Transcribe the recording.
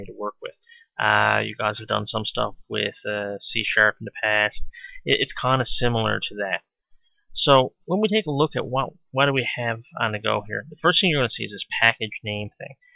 to work with. Uh, you guys have done some stuff with uh, C Sharp in the past. It, it's kind of similar to that. So when we take a look at what, what do we have on the go here, the first thing you're going to see is this package name thing.